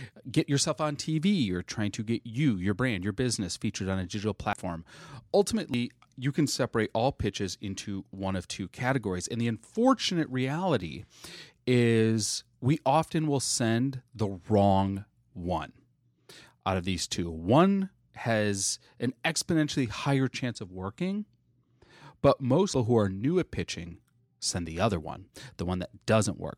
get yourself on TV, you're trying to get you, your brand, your business featured on a digital platform. Ultimately, you can separate all pitches into one of two categories. And the unfortunate reality is we often will send the wrong one out of these two. One has an exponentially higher chance of working, but most people who are new at pitching send the other one, the one that doesn't work.